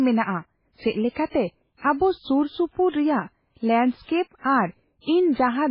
ᱢᱮᱱᱟᱜᱼᱟ ᱪᱮᱫ ᱞᱮᱠᱟᱛᱮ ᱟᱵᱚ ᱥᱩᱨᱥᱩᱯᱩᱨ ᱨᱮᱭᱟᱜ ᱞᱮᱱᱰᱥᱠᱮᱯ ᱟᱨ ᱤᱧ ᱡᱟᱦᱟᱸ